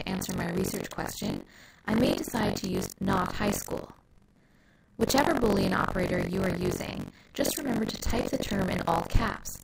answer my research question, I may decide to use not high school. Whichever Boolean operator you are using, just remember to type the term in all caps,